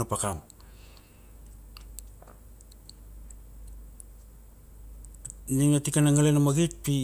na pakam, nina tika na ngala na magit pi